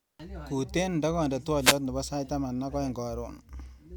Kuten ndakande twaliot nebo sait taman ak aeng karon.